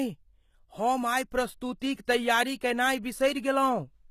हम आइ प्रस्तुतिक तैयारी कयनाय बिसरि गेलहुँ।